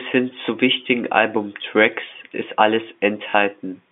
hin zu wichtigen Album-Tracks ist alles enthalten.